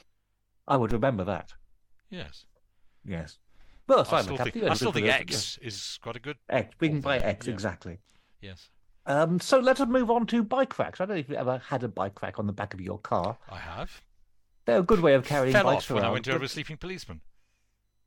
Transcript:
I would remember that. Yes. Yes. Well, Simon I still Caplin. Think, I still think X yeah. is quite a good. X. We can buy X yeah. exactly. Yes. Um, so let us move on to bike racks. I don't know if you've ever had a bike rack on the back of your car. I have. They're a good way of carrying Fell bikes off around. when I went over a sleeping policeman.